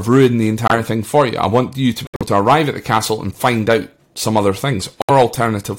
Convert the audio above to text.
of ruin the entire thing for you i want you to to arrive at the castle and find out some other things or alternatively